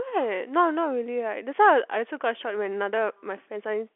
right not not really right that's why I I also quite shock when neither my friends are into